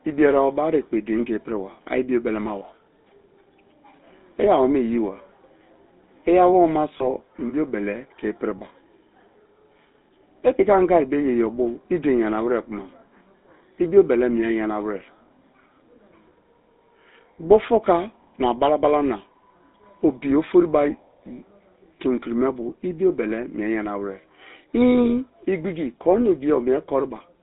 ibi-erebo ma a ekpedein ke ipiriba a ibio belemaba i awome iyiba, iyawome ma so i biobele ke ipiriba, i piki anga yayobo i dein yanawe kuma i biobele yana ware, bufuka na bala bala na obi ofori be tomikiri mebo i bi̱o̱be̱le̱ mie̱ yanaba i̱gbi̱ki̱ ko̱rị na i̱bi̱ye̱ omie koriba